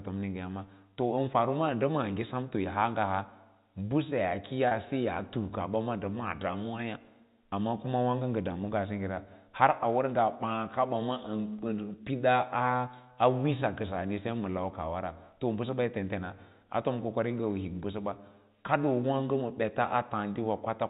tomni nfa tama farunma nda maage samto yihaa nga haa mbəseyaa kiyaa se a tuukaba ma nda maa ɗamuwaya amma wààgo nga damu maa sengyera har a war ngaa baa kaɓa ma bən pidaa aa wisa kəsano sem ma lai kaah wara to basaba yi tentena a tom kokari nga hik bəsəba kadoo waago ma bets a taadiwa wa kwats